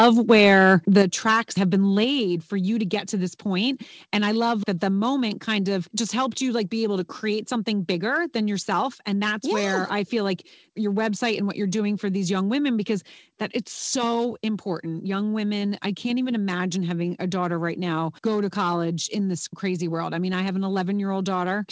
where the tracks have been laid for you to get to this point. And I love that the moment kind of just helped you like be able to create something bigger than yourself. And that's yeah. where I feel like your website and what you're doing for these young women because that it's so important. Young women, I can't even imagine having a daughter right now go to college in this crazy world. I mean, I have an 11 year old daughter.